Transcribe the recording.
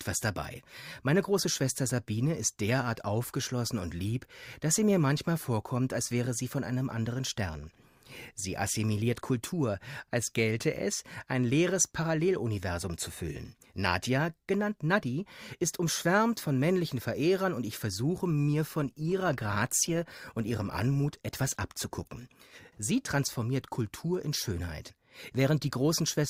etwas dabei. Meine große Schwester Sabine ist derart aufgeschlossen und lieb, dass sie mir manchmal vorkommt, als wäre sie von einem anderen Stern. Sie assimiliert Kultur, als gelte es, ein leeres Paralleluniversum zu füllen. Nadja, genannt Nadi, ist umschwärmt von männlichen Verehrern und ich versuche mir von ihrer Grazie und ihrem Anmut etwas abzugucken. Sie transformiert Kultur in Schönheit während die großen Schwestern